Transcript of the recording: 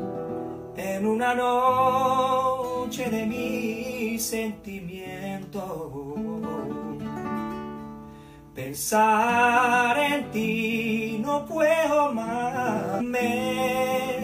en una noche de mi sentimiento. Pensar en ti no puedo más, me